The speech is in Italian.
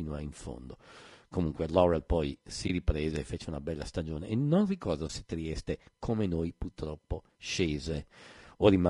fino a in fondo. Comunque Laurel poi si riprese e fece una bella stagione e non ricordo se Trieste, come noi purtroppo, scese o rimasi